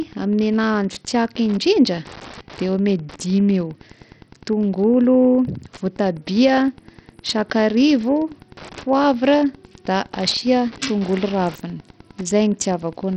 amin'gne nahandro tiako indrindra de eo amine dimy eo, tongolo, votabia, sakarivo, poivre da asia tongolo ravigna, izay ny hitiavako